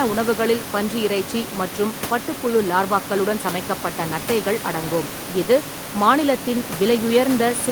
உணவுகளில் பன்றி இறைச்சி மற்றும் பட்டுப்புழு லார்வாக்களுடன் சமைக்கப்பட்ட நத்தைகள் அடங்கும், இது மாநிலத்தின் விலையுயர்ந்த